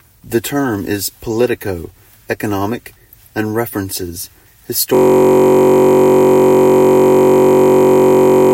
The term is politico-economic, and references historical